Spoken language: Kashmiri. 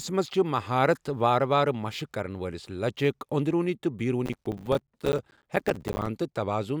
منز چھِ مہارت وارٕ وارٕ مشق كرن والِس لچك ، اندروٗنی تہٕ بیروٗنی قووت تہٕ ہیكتھ دِوان تہٕ تواضُن